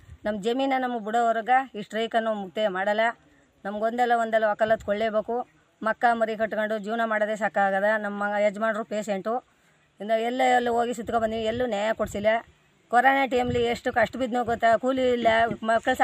ನಮ್ಮ ಜಮೀನ ನಮಗೆ ಬಿಡೋವರೆಗೆ ಈ ಸ್ಟ್ರೈಕನ್ನು ಮುಕ್ತಾಯ ಮಾಡಲ್ಲ ನಮಗೊಂದಲ್ಲ ಒಂದಲ್ಲ ಒಕ್ಕಲತ್ತು ಕೊಳ್ಳೇಬೇಕು ಮಕ್ಕ ಮರಿ ಕಟ್ಕೊಂಡು ಜೀವನ ಮಾಡೋದೇ ಸಾಕಾಗದ ನಮ್ಮ ಯಜಮಾನ್ರು ಪೇಷೆಂಟು ಇನ್ನು ಎಲ್ಲೇ ಎಲ್ಲೂ ಹೋಗಿ ಸುತ್ಕೊಬಂದ್ವಿ ಎಲ್ಲೂ ನ್ಯಾಯ ಕೊಡಿಸಿಲ್ಲ ಕೊರೋನಾ ಟೈಮ್ಲಿ ಎಷ್ಟು ಕಷ್ಟ ಬಿದ್ದು ಗೊತ್ತಾ ಕೂಲಿ ಇಲ್ಲ ಮಕ್ಕಳು